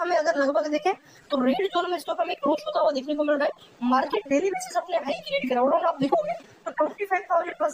हमें अगर लगभग देखें तो रेड जोन में स्टॉक हमें क्लोज होता हुआ देखने को मिल रहा है मार्केट डेली बेसिस अपने हाई आप देखोगे तो ट्वेंटी फाइव थाउजेंड प्लस